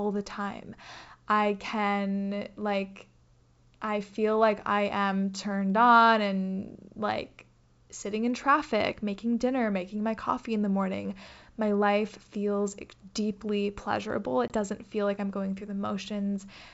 the time. I can, like, I feel like I am turned on and, like, sitting in traffic, making dinner, making my coffee in the morning. My life feels deeply pleasurable. It doesn't feel like I'm going through the motions.